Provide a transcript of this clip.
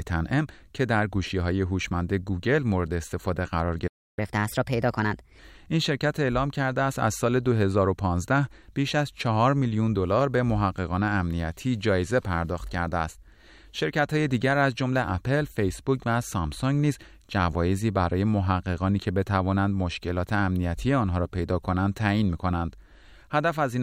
تایتن ام که در گوشی های هوشمند گوگل مورد استفاده قرار گرفته است را پیدا کنند. این شرکت اعلام کرده است از سال 2015 بیش از 4 میلیون دلار به محققان امنیتی جایزه پرداخت کرده است. شرکت های دیگر از جمله اپل، فیسبوک و سامسونگ نیز جوایزی برای محققانی که بتوانند مشکلات امنیتی آنها را پیدا کنند تعیین می هدف از این